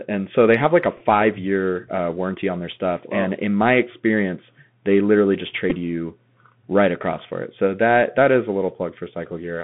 And so they have like a five year uh, warranty on their stuff. Wow. And in my experience, they literally just trade you right across for it. So that that is a little plug for cycle gear.